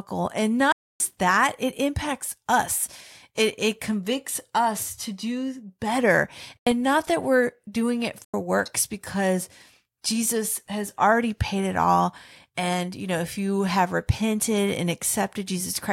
And not just that, it impacts us. It, it, convicts us to do better. And not that we're doing it for works because Jesus has already paid it all. And, you know, if you have repented and accepted Jesus